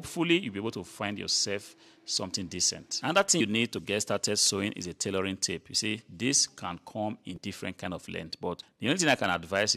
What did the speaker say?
hopefully you'll be able to find yourself something decent. Another thing you need to get started sewing is a tailoring tape. You see, this can come in different kind of length, but the only thing I can advise